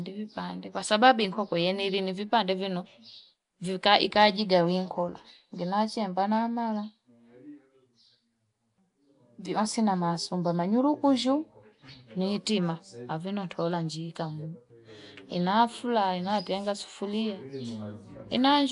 vipande. Kwa sababi nkoku. Vipande vino. Ikajigawi inkoko inashemba namala inafumba masimba manylukushu niitima aveno toola njiika inafulai inatenga sufulia inanju